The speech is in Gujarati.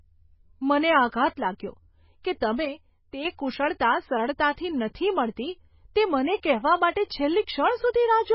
મને આઘાત લાગ્યો કે તમે તે કુશળતા સરળતાથી નથી મળતી તે મને કહેવા માટે છેલ્લી ક્ષણ સુધી રાહ